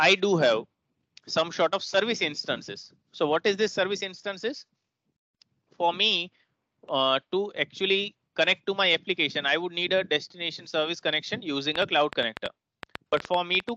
I do have some sort of service instances. So what is this service instances? For me uh, to actually connect to my application, I would need a destination service connection using a cloud connector. But for me to